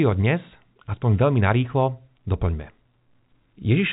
ho dnes, aspoň veľmi narýchlo doplňme. Ježišovo